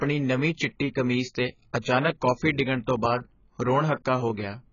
ਆਪਣੀ ਨਵੀਂ ਚਿੱਟੀ ਕਮੀਜ਼ 'ਤੇ ਅਚਾਨਕ ਕੌਫ਼ੀ ਡਿੱਗਣ ਤੋਂ ਬਾਅਦ ਰੋਣ ਹੱਕਾ ਹੋ ਗਿਆ।